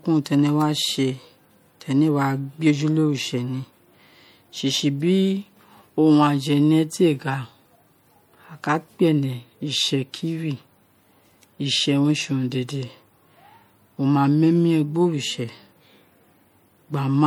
ki urun ti ene wa se ti ene éè wa gbe jule oritse ni sisi bi owunaja e̱we̱ te gha la ka kpe ewe itse kili, itse owun re se urun dēdē wo ma mu emi re gbe oritse gba mu